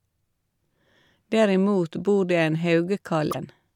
Derimot bor det en haugekall haugen.